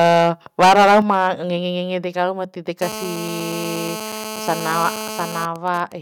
wara rauma ngenge dekam wati deka sii sana sanawa